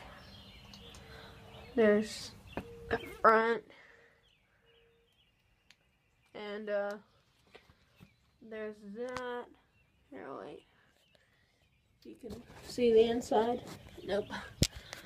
There's the front. And, uh, there's that. Here, wait. You can see the inside. Nope.